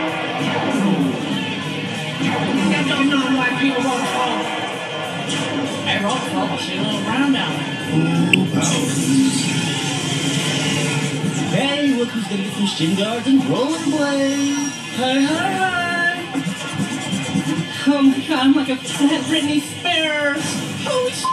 don't know why people won't Hey, roll call. a little round down look who's gonna get some shin guards and rollerblades. Hi, hi, hi. Oh my god, I'm like a fat Britney Spears. Holy sh**.